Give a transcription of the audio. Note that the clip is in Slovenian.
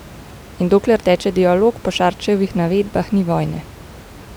In dokler teče dialog, po Šarčevih navedbah ni vojne.